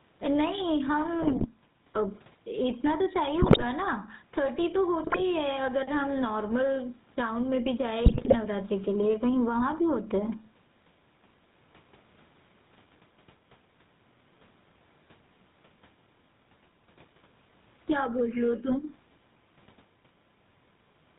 नहीं हम अ, इतना तो चाहिए होगा ना थर्टी तो होते ही है अगर हम नॉर्मल राउंड में भी जाए नवरात्रि के लिए वहीं वहां भी होते हैं क्या बोल रहे हो तुम